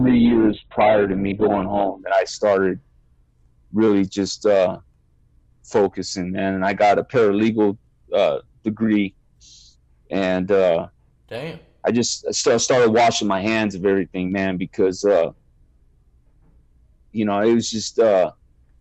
three years prior to me going home that I started really just uh, focusing, man. And I got a paralegal uh, degree, and uh, damn, I just I still started washing my hands of everything, man, because uh, you know, it was just, uh,